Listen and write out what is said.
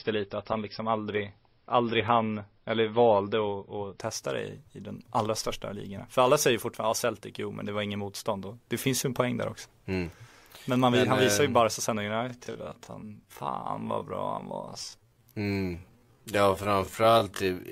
lite att han liksom aldrig, aldrig han eller valde att, testa det i, i den allra största ligan. För alla säger fortfarande, ja Celtic, jo men det var ingen motstånd och det finns ju en poäng där också. Mm. Men, man, men han visar ju eh, Barca sen i United att han, fan vad bra han var alltså. Mm. Ja framförallt i,